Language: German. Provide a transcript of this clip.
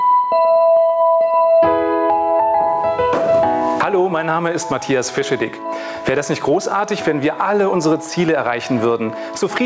Hallo, mein Name ist Matthias Fischedick. Wäre das nicht großartig, wenn wir alle unsere Ziele erreichen würden, zufrieden